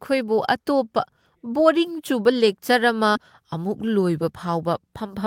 ꯑꯩꯈꯣꯏꯕꯨ ꯑꯇꯣꯞꯄ ꯕꯣꯔꯤꯡ ꯆꯨꯕ ꯂꯦꯛꯆꯔ ꯑꯃ ꯑꯃꯨꯛ ꯂꯣꯏꯕ ꯐꯥꯎꯕ ꯐꯝꯐꯝ